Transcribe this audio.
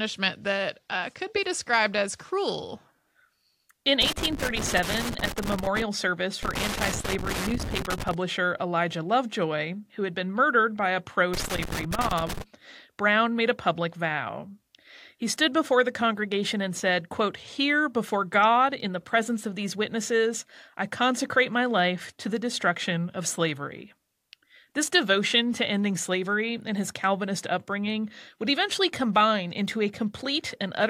punishment that uh, could be described as cruel. In 1837, at the memorial service for anti slavery newspaper publisher Elijah Lovejoy, who had been murdered by a pro slavery mob, Brown made a public vow. He stood before the congregation and said, quote, Here before God, in the presence of these witnesses, I consecrate my life to the destruction of slavery. This devotion to ending slavery and his Calvinist upbringing would eventually combine into a complete and utter